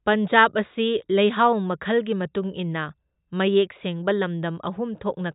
ꯄꯟꯖꯥꯕ ꯑꯁꯤ ꯂꯩꯍꯥꯎ ꯃꯥꯈꯜꯒꯤ ꯃꯇꯨꯡ ꯏꯟꯅ ꯃꯌꯦꯛ ꯁꯦꯡꯕ ꯂꯝꯗꯝ ꯑꯍꯨꯝ ꯊꯣꯛꯅ